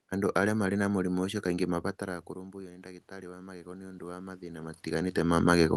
Andũ arĩa marĩ na mũrimũ ũcio kaingĩ nĩ mabataraga kũrũmbũiyo nĩ ndagĩtarĩ wa magego nĩ ũndũ wa mathĩna matiganĩte ma magego.